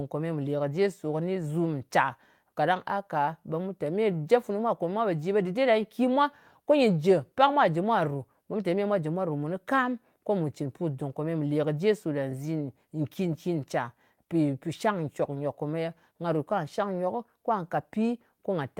kome mɨ lè kɨ jesu kɨni zum ncya. Kaɗang a ka, ɓe jep funu mwa, ko mwa pò ji, ɓe dɨda ɗa nyɨ ki mwa. Ko nyɨ jɨ. Pak mwa jɨ̀ mwà rù. Ɓu te me mwa jɨ mwa rù mùn kɨ kam ko mù cɨn pudung kome mɨ lè kɨ jesu ɗa zum, cɨn-cɨn ncya. Mpì shang ncòk, nyòk komeye nga rot ka shangnyok, kwa ka pi ko ngà